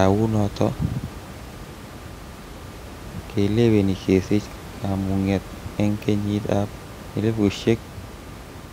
unot, keleweni kesich kama'ngunet eng kenyit ab